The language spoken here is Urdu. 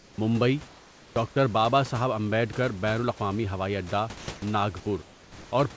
ممبئی، ڈاکٹر بابا صاحب امبیڈکر بین الاقوامی ہوائی اڈہ، ناگپور، اور